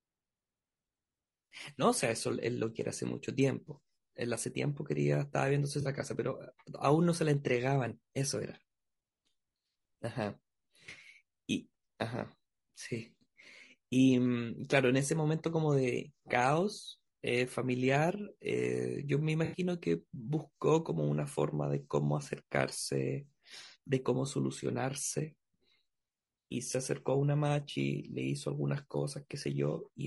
No, o sea, eso él lo quiere hace mucho tiempo. Él hace tiempo quería, estaba viéndose la casa, pero aún no se la entregaban, eso era. Ajá. Y, ajá, sí. Y mm, claro, en ese momento como de caos eh, familiar, eh, yo me imagino que buscó como una forma de cómo acercarse, de cómo solucionarse. Y se acercó a una machi, le hizo algunas cosas, qué sé yo, y